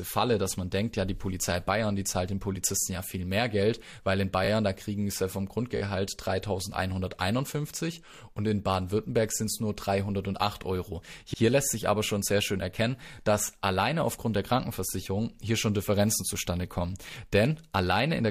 Falle, dass man denkt, ja, die Polizei Bayern, die zahlt den Polizisten ja viel mehr Geld, weil in Bayern, da kriegen sie vom Grundgehalt 3151 und in Baden-Württemberg sind sind es nur 308 Euro. Hier lässt sich aber schon sehr schön erkennen, dass alleine aufgrund der Krankenversicherung hier schon Differenzen zustande kommen. Denn alleine in der